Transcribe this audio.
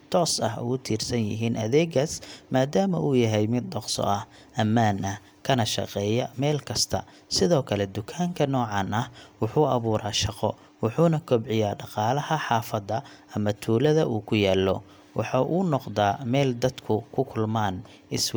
toos ah ugu tiirsan yihiin adeeggaas maadaama uu yahay mid dhaqso ah, ammaan ah, kana shaqeeya meel kasta. Sidoo kale, dukaanka noocan ah wuxuu abuuraa shaqo, wuxuuna kobciyaa dhaqaalaha xaafadda ama tuulada uu ku yaallo. Waxa uu noqdaa meel dadku ku kulmaan,